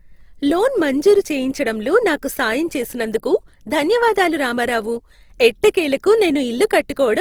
Loan మంజూరు చేయించడంలో నాకు సాయం చేసినందుకు ధన్యవాదాలు రామారావు. ఎట్టకేలకు నేను ఇల్లు కట్టుకోవడం